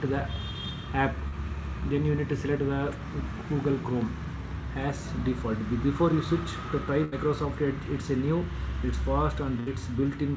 the app then you need to select the Google Chrome as default before you switch to try Microsoft Edge it's a new it's fast and it's built in